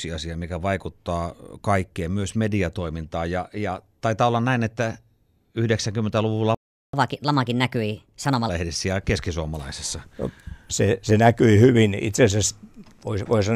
asia, mikä vaikuttaa kaikkeen, myös mediatoimintaan. Ja, ja taitaa olla näin, että 90-luvun lamakin näkyi sanomalehdessä ja keskisuomalaisessa. No, se, se näkyi hyvin, itse asiassa voi, voi sanoa